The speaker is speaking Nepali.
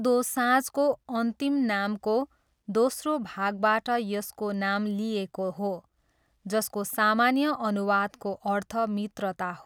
दोसाँझको अन्तिम नामको दोस्रो भागबाट यसको नाम लिइएको हो, जसको सामान्य अनुवादको अर्थ 'मित्रता'